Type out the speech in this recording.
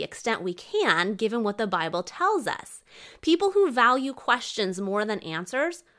extent we can, given what the Bible tells us. People who value questions more than answers